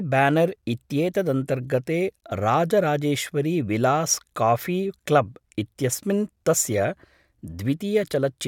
विजयब्यानर् इत्येतदन्तर्गते Rajarajeshwari Vilas coffee club इत्यस्मिन् तस्य द्वितीयचलच्चित्रे